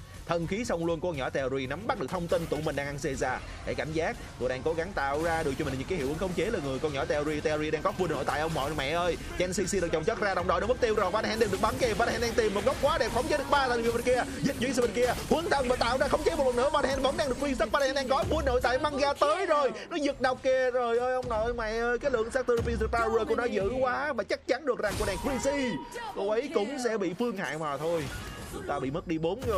thần khí xong luôn con nhỏ Terry nắm bắt được thông tin tụi mình đang ăn Caesar hãy cảnh giác tụi đang cố gắng tạo ra được cho mình những cái hiệu ứng khống chế là người con nhỏ Terry Terry đang có quân nội tại ông mọi mẹ ơi Chen CC được chồng chất ra đồng đội đúng mục tiêu rồi Van Handen được bắn kìa và đang tìm một góc quá đẹp khống chế được ba lần người bên kia dịch chuyển sang bên kia huấn thần và tạo ra khống chế một lần nữa và đang vẫn đang được nguyên sắc và đang có quân nội tại manga tới rồi nó giật đầu kia rồi ơi ông nội mày ơi cái lượng sát Theory Power của nó dữ quá và chắc chắn được rằng cô nàng Crazy cô ấy cũng sẽ bị phương hại mà thôi chúng ta bị mất đi bốn người